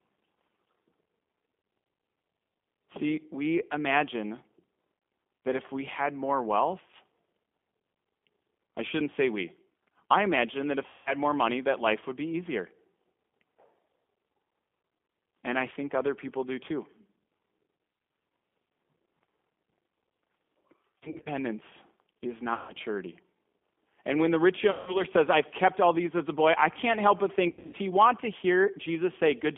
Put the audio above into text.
See, we imagine that if we had more wealth, I shouldn't say we, I imagine that if more money, that life would be easier. And I think other people do too. Independence is not maturity. And when the rich young says, I've kept all these as a boy, I can't help but think, does he want to hear Jesus say, Good